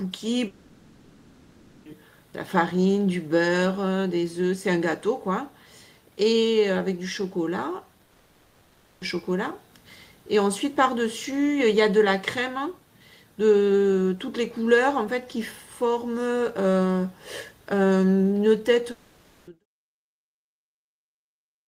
cookie, de la farine, du beurre, euh, des œufs. C'est un gâteau, quoi. Et euh, avec du chocolat, chocolat. Et ensuite, par-dessus, il y a de la crème hein, de toutes les couleurs, en fait, qui forment euh, euh, une tête de monstre.